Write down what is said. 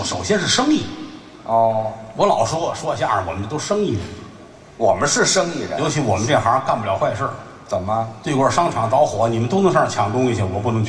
首先是生意。哦，我老说说相声，我们都生意人，我们是生意人，尤其我们这行干不了坏事。怎么？对过商场着火，你们都能上抢东西去，我不能